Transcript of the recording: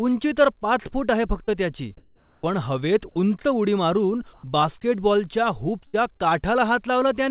उंची तर पाच फूट आहे फक्त त्याची. पण हवेत उंच उडी मारून बास्केटबॉलच्या हुपच्या काठाला हात लावला